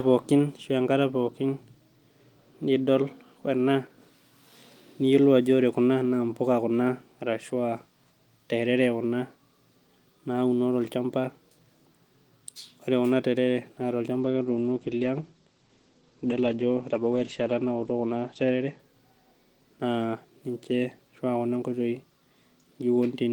pookin ashuu enkata pookin nidol ena neyiolou ajo ore kuna naa impuka kuna ashua terere nauno tolchamba ore kuna terere naa tolchamba ake etuunoki liang nidol ajo etabawua erishata naku kuna terere naa inji eifaa kuna oitoi